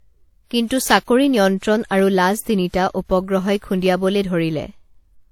কিন্তু চাকৰি নিমন্ত্ৰণ আৰু লাজ তিনিটা উপগ্ৰহই খুন্দিয়াবলে ধৰিলে